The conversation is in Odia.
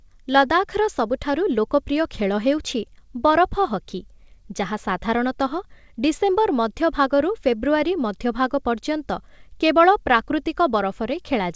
ଲଦାଖର ସବୁଠାରୁ ଲୋକପ୍ରିୟ ଖେଳ ହେଉଛି ବରଫ ହକି, ଯାହା ସାଧାରଣତଃ ଡିସେମ୍ବର ମଧ୍ୟଭାଗରୁ ଫେବୃଆରୀ ମଧ୍ୟଭାଗ ପର୍ଯ୍ୟନ୍ତ କେବଳ ପ୍ରାକୃତିକ ବରଫରେ ଖେଳାଯାଏ